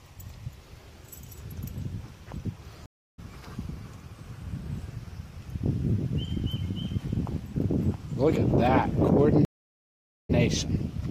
Look at that coordination.